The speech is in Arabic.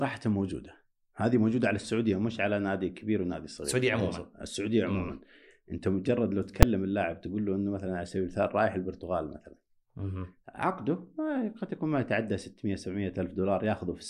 موجوده هذه موجوده على السعوديه مش على نادي كبير ونادي صغير السعوديه عموما السعوديه عموما انت مجرد لو تكلم اللاعب تقول له انه مثلا على سبيل المثال رايح البرتغال مثلا عقده قد يكون ما يتعدى 600 700 الف دولار ياخذه في